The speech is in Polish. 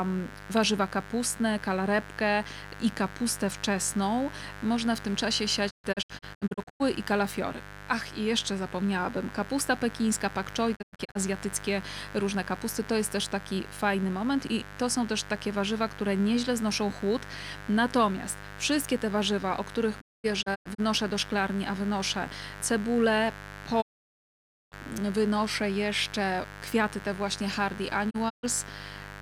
warzywa kapustne, kalarepkę i kapustę wczesną Sną. można w tym czasie siać też brokuły i kalafiory. Ach, i jeszcze zapomniałabym, kapusta pekińska, pak choi, te takie azjatyckie różne kapusty, to jest też taki fajny moment i to są też takie warzywa, które nieźle znoszą chłód. Natomiast wszystkie te warzywa, o których mówię, że wynoszę do szklarni, a wynoszę cebulę, pory, wynoszę jeszcze kwiaty te właśnie hardy annuals,